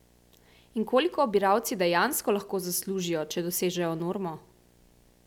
In koliko obiralci dejansko lahko zaslužijo, če dosežejo normo?